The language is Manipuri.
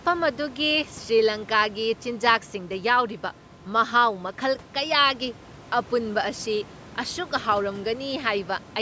ꯑꯗꯨꯒꯤ ꯁ꯭ꯔꯤꯂꯪꯀꯥꯒꯤ ꯆꯤꯟꯖꯥꯛꯁꯤꯡꯗ ꯌꯥꯎꯔꯤꯕ ꯃꯍꯥꯎ ꯃꯈꯜ ꯀꯌꯥꯒꯤ ꯑꯄꯨꯟꯕ ꯑꯁꯤ ꯑꯁꯨꯛ ꯍꯥꯎꯔꯝꯒꯅꯤ ꯍꯥꯏꯕ